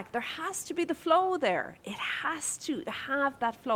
there has to be the flow there it has to have that